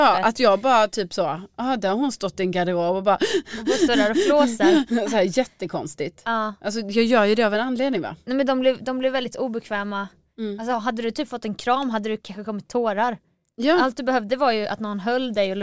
Ja, att jag bara typ så, ah, där har hon stått i en garderob och bara och står där och flåsar. så här, jättekonstigt. Ja. Alltså jag gör ju det av en anledning va? Nej men de blev, de blev väldigt obekväma. Mm. Alltså hade du typ fått en kram hade du kanske kommit tårar. Ja. Allt du behövde var ju att någon höll dig och